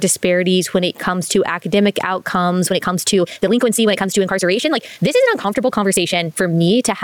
disparities when it comes to academic outcomes, when it comes to delinquency, when it comes to incarceration, like this is an uncomfortable conversation for me to